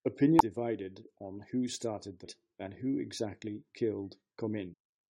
Opinion divided on who started the fight and who exactly killed Comyn.